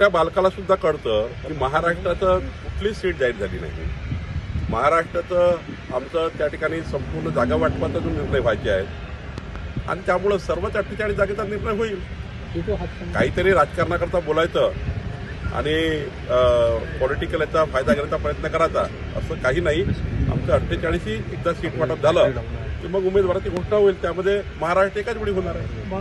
बालकाला सुधा कहते महाराष्ट्र सीट संपूर्ण जागा वाटपा जो निर्णय व्हायचे आणि त्यामुळं सर्वच अठ्ठेचाळीस जागेचा निर्णय होईल काहीतरी राजकारणाकरता बोलायचं आणि पॉलिटिकल याचा फायदा घेण्याचा प्रयत्न करायचा असं काही नाही आमचं ही एकदा सीट वाटप झालं की मग उमेदवाराची घोषणा होईल त्यामध्ये महाराष्ट्र एकाच वेळी होणार